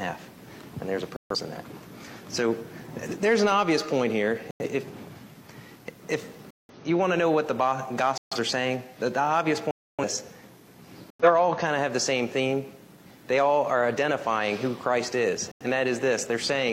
half. And there's a purpose in that. So there's an obvious point here. if, if you want to know what the Gospels are saying, the, the obvious point this they're all kind of have the same theme. They all are identifying who Christ is. And that is this they're saying,